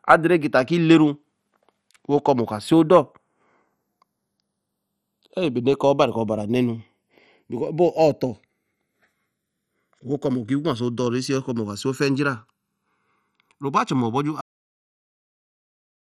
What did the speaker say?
a deregetta kilēe ru, wo kōo me ka si dor be nu re kāa obari kōo obari a n̄na nu beacuse e bo ā ton wo kōo moki gwa so dorh, kōo mo ka Sīe nu, ru ba chamo bo chu